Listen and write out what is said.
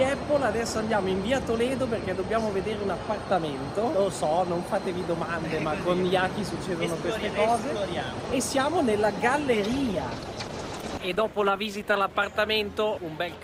Apple, adesso andiamo in via Toledo perché dobbiamo vedere un appartamento lo so, non fatevi domande, ma ecco con Miyaki succedono queste cose. E siamo nella galleria. E dopo la visita all'appartamento, un bel